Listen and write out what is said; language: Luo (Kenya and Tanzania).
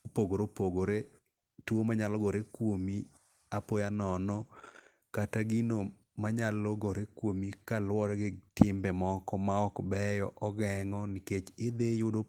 opogore, tuo manyalo gore kuomi apoya nono, kata gino manyalo gore kuomi kaluwore gi timbe moko maok beyo, ogeng'o nikech idhi iyudo